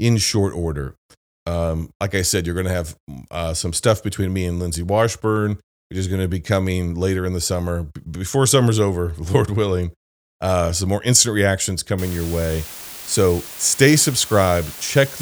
in short order. Um, like I said, you're going to have mm, uh, some stuff between me and Lindsay Washburn, which is going to be coming later in the summer, b- before summer's over, Lord willing. Uh, some more instant reactions coming your way. So stay subscribed, check the